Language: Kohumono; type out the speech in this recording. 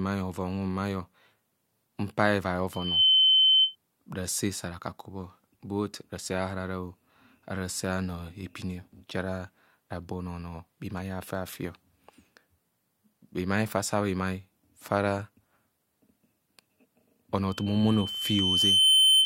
rinmai, mpa hevai a hovonọ. Rase sa rakaky bho both rase aharara ara rase anoepine ja ra bo ono- ohi- ono bhima afi afi. Bhima, fa asa bhima, fara ọnoọthum a humọnọ fi oʒeng,